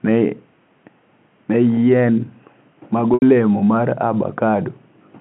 ne ne yien mago olemo mar abakado